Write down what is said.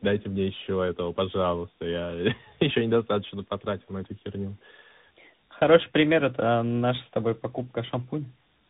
дайте мне еще этого, пожалуйста. Я еще недостаточно потратил на эту херню. Хороший пример — это наша с тобой покупка шампуня.